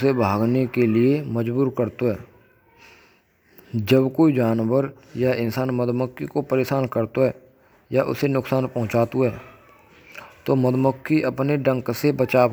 bhagne ke lie majaboor karto hay. Jab koi janwar ya insan madhumakkhi ko preshan krto hay ya usee nuksan phuchata hay. To madhumakkhi apne daank se bchav